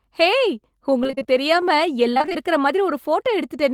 ஹே... உங்களுக்கு தெரியாம, எல்லாரும் இருக்கற மாதிரி, ஒரு ஃபோட்டோ எடுத்துட்டேனே...